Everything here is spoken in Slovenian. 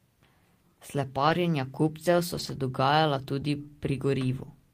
Sleparjenja kupcev so se dogajala tudi pri gorivu.